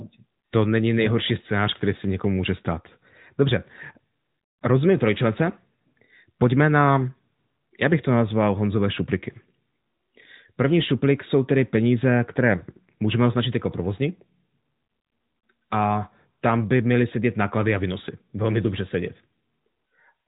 naučit. To není nejhorší scénář, který se někomu může stát. Dobře, rozumím trojčlence. Pojďme na, já bych to nazval Honzové šupliky. První šuplik jsou tedy peníze, které můžeme označit jako provozní. A tam by měly sedět náklady a výnosy. Velmi dobře sedět.